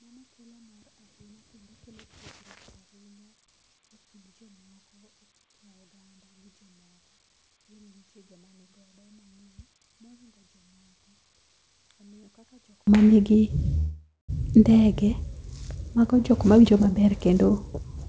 mano kelo mor ahinya e kendo kelo sigu ahinya e kind jomoko e oganda gi jomoko. Iyudo ni nitie joma nigodo mang'eny hohingo jomoko. Omiyo kaka jok manigi ngede mago jok mawinjo maber kendo